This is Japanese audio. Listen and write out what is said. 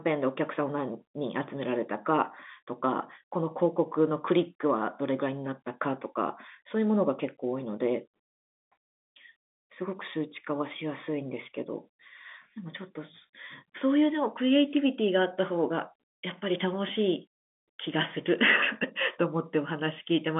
ペーンでお客さんを何人集められたかとか、この広告のクリックはどれぐらいになったかとか、そういうものが結構多いので、すごく数値化はしやすいんですけど、でもちょっとそ、そういうでもクリエイティビティがあった方が、やっぱり楽しい気がする と思ってお話聞いてま